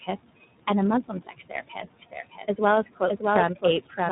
therapist, and a Muslim sex therapist, as well as quotes from a proudly